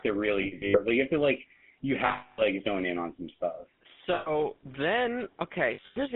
to really zero. Like you have to like you have like zone in on some stuff. So then okay, so here's the